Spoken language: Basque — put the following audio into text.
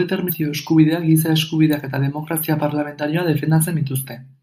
autodeterminazio eskubidea, giza-eskubideak eta demokrazia parlamentarioa defendatzen dituzte.